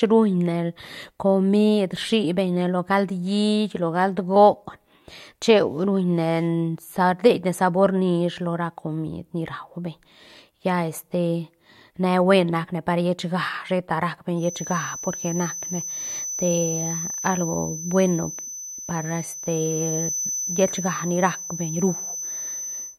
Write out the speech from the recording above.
ruñ ne comid rshi beñne lo cald hiit lo cald goon cheu ruñ nen sa rdey ne sabor nish lo ra comid ni raubeñ lla este ne uen nac ne par llechga sheta rac beñ llechga porque nac ne te a algo bueno par este llechga ni rac beñ rú